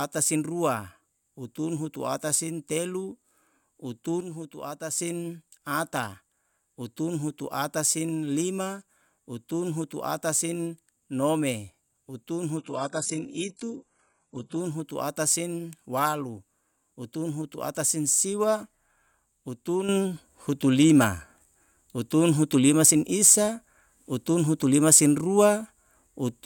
ata sin rua utun hutu ata sin telu utun hutu ata sin ata utun hutu ata sin lima utun hutu ata sin nome utun hutu ata sin itu utun hutu ata sin walu utun hutu ata sin siwa utun hutu lima. utun hutu lima sin isa utun hutu lima sin rua